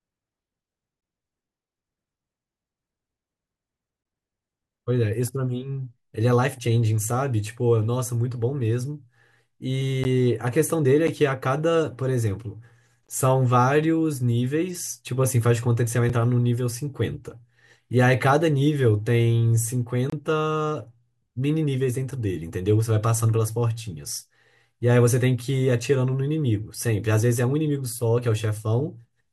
Pois é, isso pra mim, ele é life-changing, sabe? Tipo, nossa, muito bom mesmo. E a questão dele é que a cada, por exemplo, são vários níveis, tipo assim, faz de conta que você vai entrar no nível cinquenta E aí cada nível tem cinquenta mini níveis dentro dele, entendeu? Você vai passando pelas portinhas. E aí você tem que ir atirando no inimigo, sempre. Às vezes é um inimigo só, que é o chefão,